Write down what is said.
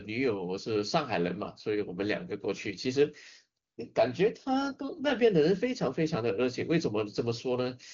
女友我是上海人嘛，所以我们两个过去，其实感觉他都那边的人非常非常的热情。为什么这么说呢？